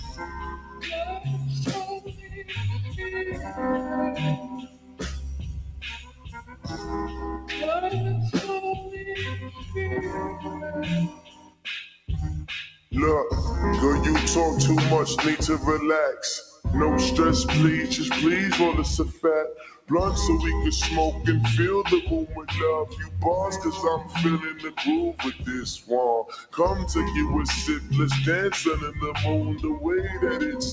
on too much, need to relax. No stress, please, just please roll us a fat blunt so we can smoke and feel the room with love. You boss, cause I'm feeling the groove with this one. Come to you a sip, let's dance under the moon. The way that it's